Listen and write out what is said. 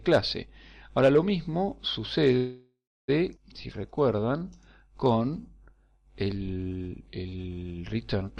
clase. Ahora lo mismo sucede, si recuerdan, con el, el, return